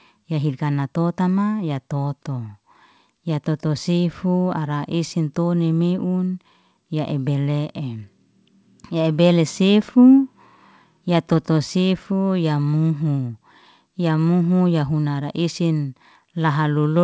ya hil kana totoma ya toto. Ya toto sefu ara esen toni emun ya ebele'em, ya embele sefu ya toto sifu ya muhu. Ya muhu ya huna ra esen laha lolol